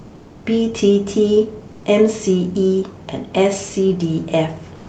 B T T M C E and S C D F